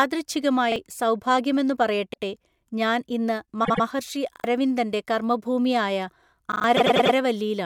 യാദൃച്ഛികമായി, സൗഭാഗ്യമെന്നു പറയട്ടെ ഞാന്‍ ഇന്ന് മഹര്‍ഷി അരവിന്ദന്‍റെ കര്‍മ്മഭൂമിയായ ആരവല്ലിയിലാണ്.